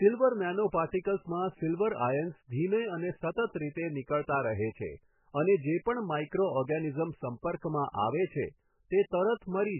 silver નેનોપાર્ટિકલ્સમાં silver ions ધીમે અને સતત રીતે નીકળતા રહે છે અને જે પણ માઈક્રો ઓર્ગેનિઝમ સંપર્કમાં આવે છે, તે તરત મરી